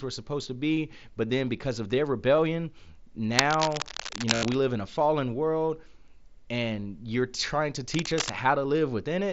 were supposed to be but then because of their rebellion now you know we live in a fallen world and you're trying to teach us how to live within